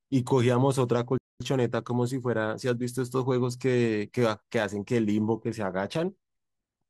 y cogíamos otra colchoneta como si fuera, si has visto estos juegos que, que, ha- que hacen que limbo, que se agachan.